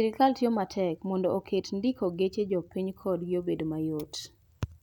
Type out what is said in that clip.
Sirkal tiyo matek mondo oket ndiko geche jopiny kodgi obed mayot.